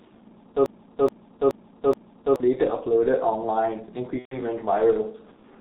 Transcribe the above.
A later uploaded online and quickly went viral